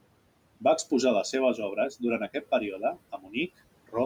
Va exposar les seves obres durant aquest període a Munic, Roma